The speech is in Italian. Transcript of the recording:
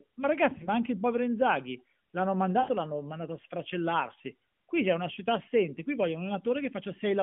Ma ragazzi, ma anche il povero Inzaghi, l'hanno mandato, l'hanno mandato a sfracellarsi. Qui c'è una società assente, qui vogliono un allenatore che faccia sei